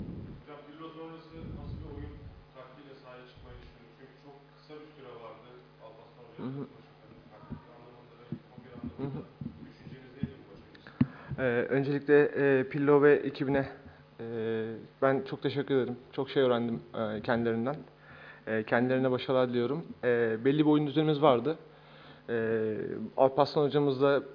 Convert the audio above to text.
Ee, öncelikle e, Pillo ve ekibine e, ben çok teşekkür ederim. Çok şey öğrendim e, kendilerinden. E, kendilerine başarılar diliyorum. E, belli bir oyun düzenimiz vardı. Ee, Alparslan hocamızla